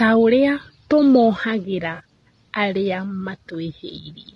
Taũrĩa tũmohagĩra arĩá matwĩhĩirie